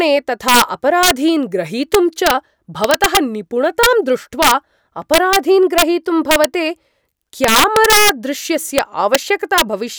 तथा अपराधीन् ग्रहीतुं च भवतः निपुणतां दृष्ट्वा अपराधीन् ग्रहीतुं भवते क्यामरादृश्यस्य आवश्यकता